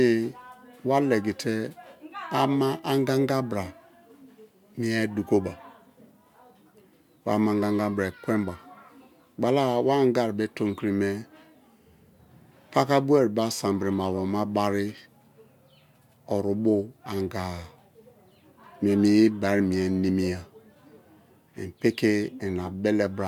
wa legite ama angagabra mie dukoba wa amangaga bra ekwenda gba wa anga bo tomikirime, pakaboe bo asambirima awomema bari orubo anga-a. Mie-mieye bari mie miea, pi̱ki̱ inabelebraa